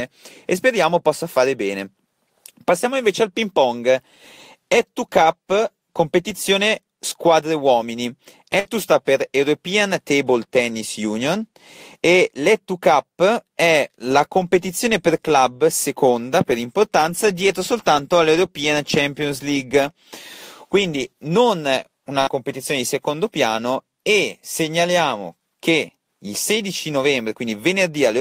e speriamo possa fare bene. Passiamo invece al ping pong. Ettu Cup, competizione squadre uomini. Ettu sta per European Table Tennis Union e l'Ettu Cup è la competizione per club seconda per importanza dietro soltanto all'European Champions League. Quindi non una competizione di secondo piano e segnaliamo che il 16 novembre, quindi venerdì alle